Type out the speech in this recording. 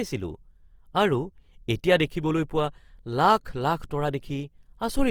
চাইছিলোঁ আৰু এতিয়া দেখিবলৈ পোৱা লাখ লাখ তৰা দেখি আচৰিত